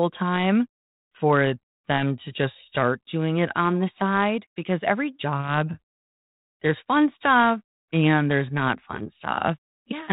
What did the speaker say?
time for them to just start doing it on the side because every job there's fun stuff and there's not fun stuff. Yeah.